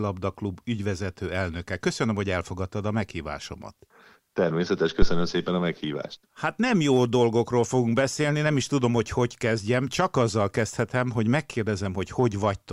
Vizilabda Klub ügyvezető elnöke. Köszönöm, hogy elfogadtad a meghívásomat. Természetes, köszönöm szépen a meghívást. Hát nem jó dolgokról fogunk beszélni, nem is tudom, hogy hogy kezdjem, csak azzal kezdhetem, hogy megkérdezem, hogy hogy vagytok,